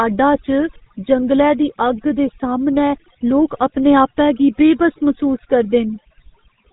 Canada च जंगलै दी अग्ग दे सामनै लोक अपने आपै गी बेबस मसूस करदे न।